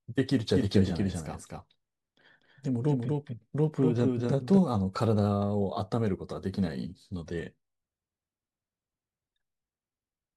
できるっちゃできるじゃないですか。でもロープ、ロープじゃだと、あの、体を温めることはできないので、